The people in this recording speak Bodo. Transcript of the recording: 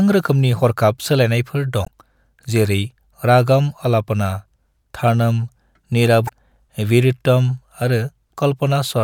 रोखोमनि हरखाब सोलायनायफोर दं, जेरै रागम अलापना, थानम, निरावल, विरुत्तम आरो कल्पनास्वरम।